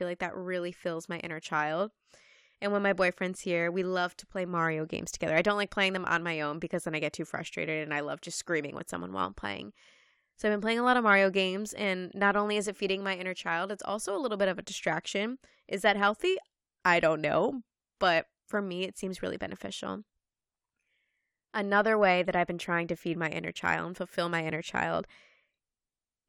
like that really fills my inner child. And when my boyfriend's here, we love to play Mario games together. I don't like playing them on my own because then I get too frustrated and I love just screaming with someone while I'm playing. So I've been playing a lot of Mario games, and not only is it feeding my inner child, it's also a little bit of a distraction. Is that healthy? I don't know, but for me, it seems really beneficial. Another way that I've been trying to feed my inner child and fulfill my inner child